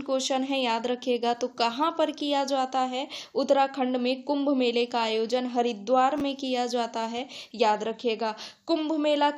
question है याद रखिएगा तो कहाँ पर किया जाता है उत्तराखंड में कुंभ मेले का आयोजन हरिद्वार में किया जाता है याद रखिएगा कुंभ मेला